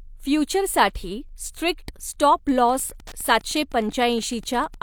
फ्युचरसाठी strict stop loss सातशे पंच्यैंशी च्या